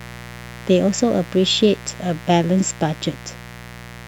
they also appreciate a balanced budget